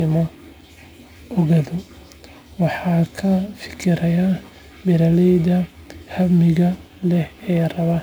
jaro, waxaa ka.fikiraya beera leyda hamiga leh ee suwax